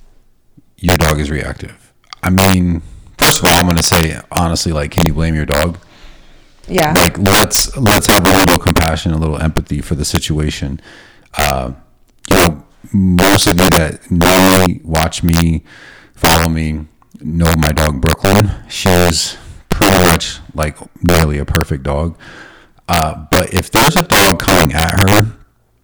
your dog is reactive. I mean, first of all, I'm going to say honestly, like, can you blame your dog? Yeah. Like, let's let's have a little compassion, a little empathy for the situation. Uh, you know, most of you that know me, watch me, follow me, know my dog Brooklyn. She's pretty much like nearly a perfect dog. Uh, but if there's a dog coming at her